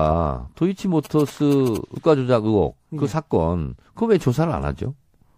여사 도이치모터스 주가 조작 의혹 그 예. 사건 그거 왜 조사를 안 하죠?